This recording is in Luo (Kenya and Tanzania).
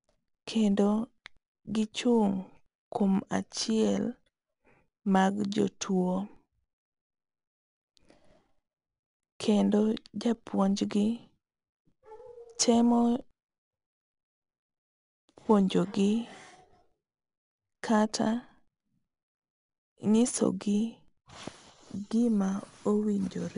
kendo gichung' kuom achiel mag jotuwo ,kendo japuonjgi temo puonjogi kata ng'isogi gima owinjore